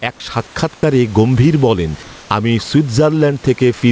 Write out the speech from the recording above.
এক সাক্ষাৎকারে গম্ভীর বলেন, ''আমি সুইৎজারল্যান্ড থেকে